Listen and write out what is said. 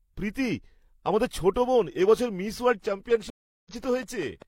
প্রীতি! আমাদের ছোট বোন এ বছর মিস ওয়ার্ল্ড চ্যাম্পিয়নশিপে নির্বাচিত হয়েছে!